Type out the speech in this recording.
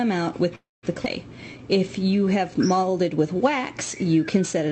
out with the clay. If you have molded it with wax, you can set it on fire